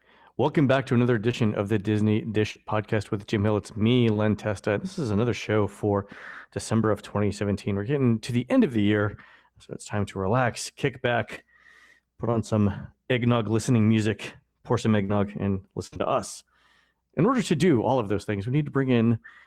Welcome back to another edition of the Disney Dish Podcast with Jim Hill. It's me, Len Testa. This is another show for December of 2017. We're getting to the end of the year, so it's time to relax, kick back, put on some eggnog listening music, pour some eggnog, and listen to us. In order to do all of those things, we need to bring in